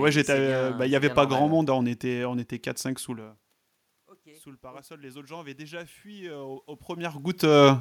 ouais, j'étais. Euh, bah, il n'y y avait pas grand monde. Hein. On était, on était 4-5 sous le. Sous le parasol, les autres gens avaient déjà fui euh, aux, premières gouttes